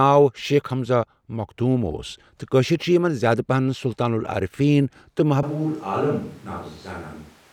ناو شیخ ہمزہ مخدوٗم اوس تہٕ کٲشِر چھ یمن زیٛادٕ پہن سلطان العرفیٖن تہٕ محبوٗب العالم ناوٕ زانان،